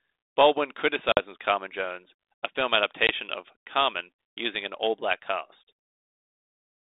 Baldwin criticises Carmen Jones, a film adaptation of "Carmen" using an all black cast.